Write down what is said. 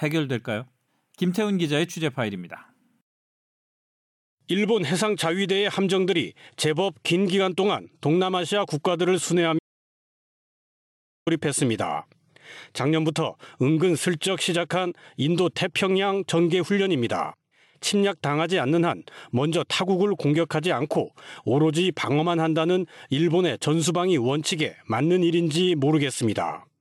해결될까요? 김태훈 기자의 취재 파일입니다. 일본 해상자위대의 함정들이 제법 긴 기간 동안 동남아시아 국가들을 순회하며 돌입했습니다. 작년부터 은근슬쩍 시작한 인도 태평양 전개훈련입니다. 침략당하지 않는 한 먼저 타국을 공격하지 않고 오로지 방어만 한다는 일본의 전수방위 원칙에 맞는 일인지 모르겠습니다.